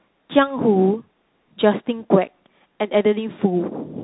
Jiang Hu Justin Quek and Adeline Foo